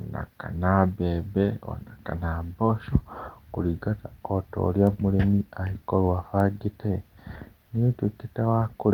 ona kana mbembe, ona kana mboco, kũringana otaũrĩa mũrĩmi angĩkorwo abangĩte. Nĩũndũ ti ta wakũrĩmwo